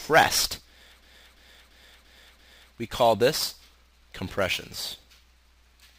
compressed, we call this compressions.